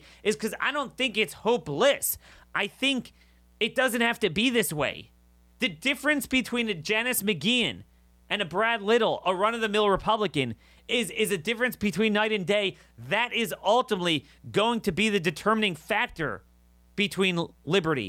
is because I don't think it's hopeless. I think it doesn't have to be this way. The difference between a Janice McGeachin and a Brad Little, a run of the mill Republican, is, is a difference between night and day. That is ultimately going to be the determining factor between liberty